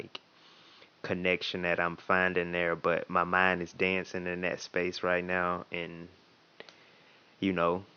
connection that I'm finding there, but my mind is dancing in that space right now. And, you know,